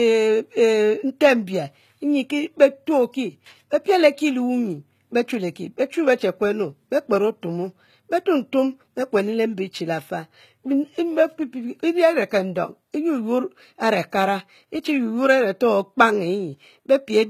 e'e’ ntembie nyi betuoki, bepielo e'ki lewunu, bechu leki, bechu beche kue lo bekpu otuomu, betuom tuom bekuenu le mbe chi le afal, e’ ri are kendung, e yuor yuor are kara e'chi yuor yur are, are okpang nyibipie,